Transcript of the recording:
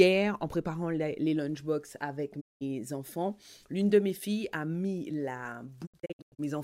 hier, en préparant les, lunchbox avec mes enfants, l'une de mes filles a mis la bouteille, donc mes